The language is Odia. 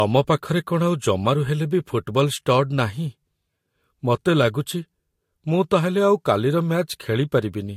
ତମ ପାଖରେ କ'ଣ ଆଉ ଜମାରୁ ହେଲେ ବି ଫୁଟବଲ ଷ୍ଟଡ୍ ନାହିଁ? ମତେ ଲାଗୁଚି ମୁଁ ତା'ହେଲେ ଆଉ କାଲିର ମ୍ୟାଚ୍ ଖେଳିପାରିବିନି ।